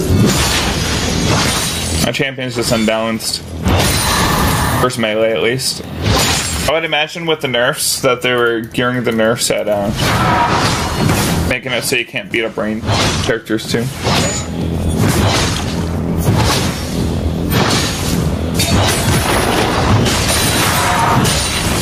My champion's just unbalanced. First melee, at least. I would imagine with the nerfs that they were gearing the nerfs at uh, making it so you can't beat up rain characters too.